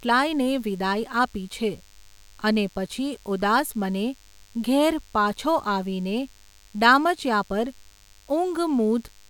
કેટલાંયને વિદાય આપી છે,, અને પછી ઉદાસ મને, ઘેર પાછો આવીને ડામચિયા પર ઊંઘમૂધ